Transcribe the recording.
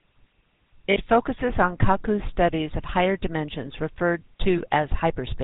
It focuses on Kaku's studies of higher dimensions referred to as hyperspace.